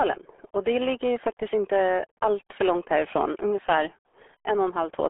och det ligger ju faktiskt inte allt för långt härifrån, ungefär en och en halv, två